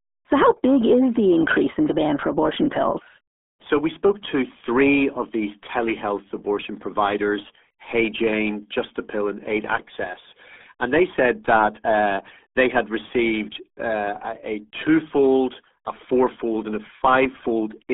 So, how big is the increase in demand for abortion pills? So, we spoke to three of these telehealth abortion providers Hey Jane, Just the Pill, and Aid Access. And they said that uh, they had received uh, a twofold, a fourfold, and a fivefold